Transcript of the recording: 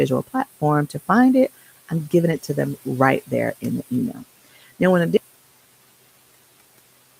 individual platform to find it. I'm giving it to them right there in the email. Now, in addition,